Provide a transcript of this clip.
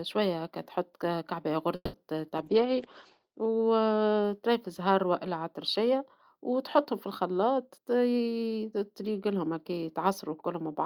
هكا تحط علبة ياغورت طبيعي ، وماء الزهر والا عطرجية ، تحطهم في الخلاط يتعصروا مع